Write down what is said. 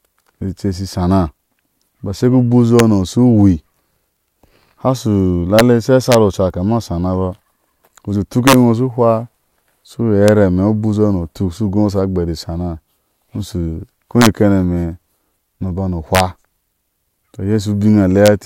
icei ishi shana. a bika shek ubuzu hano u shi u wui, hashu lallei asha shar oca kama ashana ba, biku jé u tuke iŋo u shu hwa, u shu uɛrɛ amɛ o ubuzu hano uituk tɔ ushu gó asha gberi shana ni shi u koí i kénemɛ ni u bani u hwa.